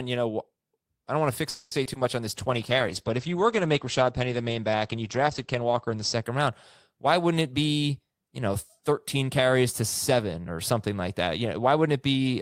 You know, I don't want to fixate too much on this 20 carries, but if you were going to make Rashad Penny the main back and you drafted Ken Walker in the second round, why wouldn't it be you know, 13 carries to seven or something like that. You know, why wouldn't it be